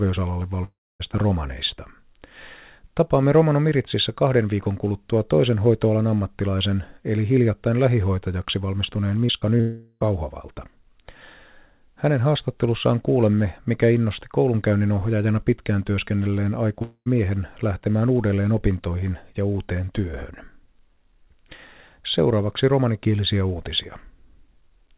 terveysalalle valmistuneista romaneista. Tapaamme Romano Miritsissä kahden viikon kuluttua toisen hoitoalan ammattilaisen, eli hiljattain lähihoitajaksi valmistuneen Miska Nymanin kauhavalta. Hänen haastattelussaan kuulemme, mikä innosti koulunkäynnin ohjaajana pitkään työskennelleen aikuisen miehen lähtemään uudelleen opintoihin ja uuteen työhön. Seuraavaksi romanikielisiä uutisia.